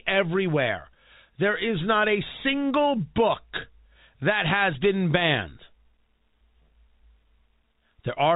everywhere, there is not a single book that has been banned. There are